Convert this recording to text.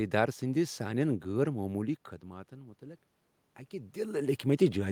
خریدار سندِ سٲنین غٲر موموٗلی خدماتن متعلق اکہِ دلہٕ لیكھمٕتہِ جٲیزٕن